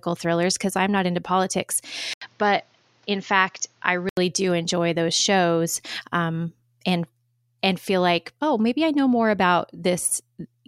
thrillers because I'm not into politics." But in fact, I really do enjoy those shows um, and and feel like, "Oh, maybe I know more about this